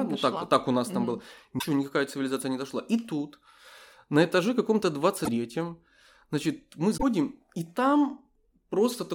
не ну так, так у нас mm-hmm. там было, ничего, никакая цивилизация не дошла. И тут на этаже каком-то 23-м, значит, мы заходим, и там просто